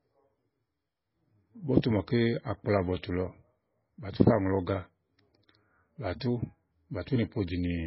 bɔ́tù màaké, akplabɔ̀tù lɔ bà tú fàŋlɔ uga, bà tù, bàtùni podini